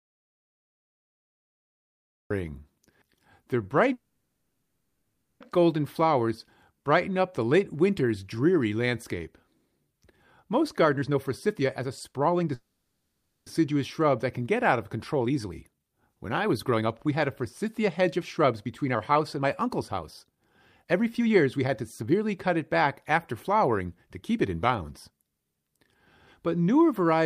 spring. Their bright golden flowers brighten up the late winter's dreary landscape. Most gardeners know forsythia as a sprawling deciduous shrub that can get out of control easily. When I was growing up, we had a forsythia hedge of shrubs between our house and my uncle's house, Every few years, we had to severely cut it back after flowering to keep it in bounds. But newer varieties